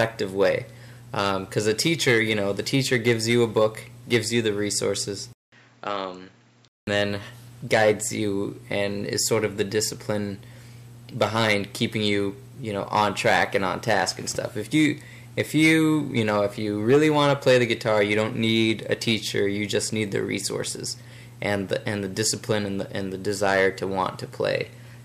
effective way. Because um, a teacher, you know, the teacher gives you a book, gives you the resources um, and then guides you and is sort of the discipline behind keeping you you know on track and on task and stuff if you if you you know if you really want to play the guitar you don't need a teacher you just need the resources and the and the discipline and the, and the desire to want to play